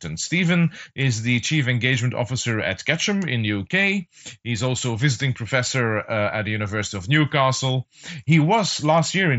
Stephen is the Chief Engagement Officer at Ketchum in the UK. He's also a visiting professor uh, at the University of Newcastle. He was last year in